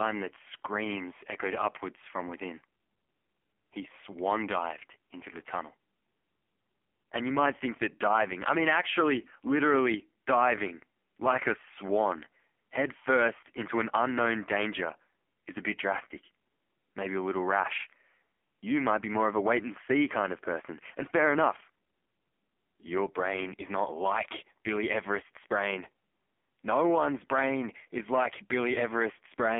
time that screams echoed upwards from within. He swan dived into the tunnel. And you might think that diving, I mean, actually, literally diving, like a swan, head first into an unknown danger, is a bit drastic, maybe a little rash. You might be more of a wait and see kind of person, and fair enough. Your brain is not like Billy Everest's brain. No one's brain is like Billy Everest's brain.